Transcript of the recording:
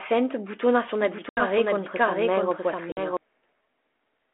boutonna son habit carré contre sa maigre poitrine.